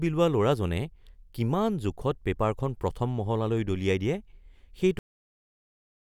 বিলোৱা ল'ৰাজনে কিমান জোখত পেপাৰখন প্ৰথম মহলালৈ দলিয়াই দিয়ে, সেইটো আচৰিত